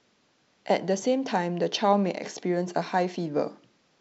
at the same time the child may experience a high fever